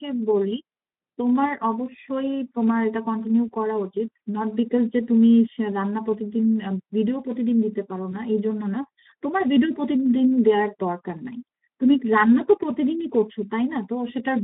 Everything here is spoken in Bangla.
বলি তোমার অবশ্যই তোমার এটা কন্টিনিউ করা উচিত নট বিকজ যে তুমি সে- রান্না প্রতিদিন ভিডিও প্রতিদিন দিতে পারো না এই জন্য না তোমার ভিডিও প্রতিদিন দেওয়ার দরকার নাই তুমি রান্না তো প্রতিদিনই করছো তাই না তো সেটার